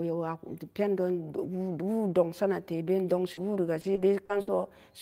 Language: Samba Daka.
a pok pen boo beri pen don teebe we poki a dong senan tebe a dong si wururi ga